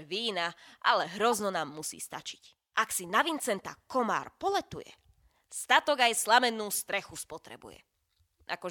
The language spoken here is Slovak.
vína, ale hrozno nám musí stačiť. Ak si na Vincenta komár poletuje, statok aj slamennú strechu spotrebuje. Akože